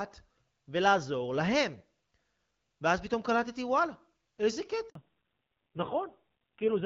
ולעזור להם. ואז פתאום קלטתי וואלה, איזה קטע, נכון, כאילו זה